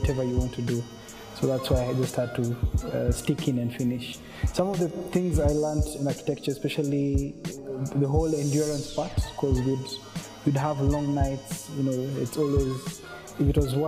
whatever you want to do. So that's why I just had to uh, stick in and finish. Some of the things I learned in architecture, especially the whole endurance part, because we'd, we'd have long nights, you know, it's always, if it was